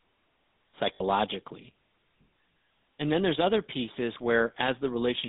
psychologically. And then there's other pieces where, as the relationship